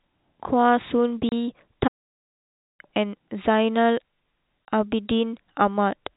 Kwa Soon Bee and Zainal Abidin Ahmad